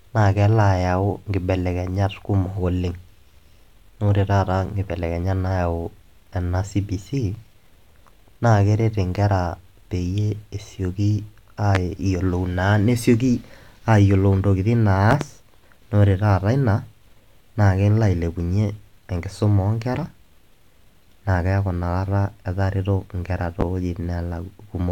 naa kelo ayau nkibelekenyat kumok oleng , amu ore taata nkibelekenyat nayau ena cbc naa keret inkera peyie esioki ayiolou naa , nesioki ayiolou ntokitin naas naa ore taata ina naa kelo ailepunyie enkisuma onkera naa keaku inakata etareto nkera toowuejitin nelak kumok